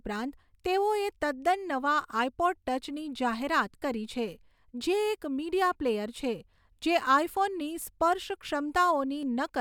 ઉપરાંત, તેઓએ તદ્દન નવા આઇપોડ ટચની જાહેરાત કરી છે, જે એક મીડિયા પ્લેયર છે જે આઇફોનની સ્પર્શ ક્ષમતાઓની નકલ